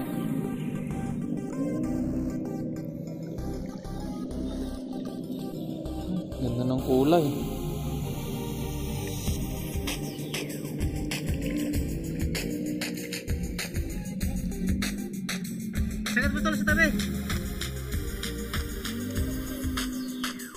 Ganda ng kulay.